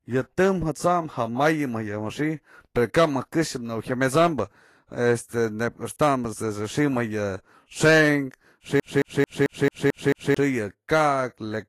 Yë tëm yë t'sam ja may du mëjk xi'i pero kap më këxë nëwë jyamet'sambë este nebyë ëxtamët's yë mejk xë'ënkë, xi'i xi'i yë ka'ak, le'ek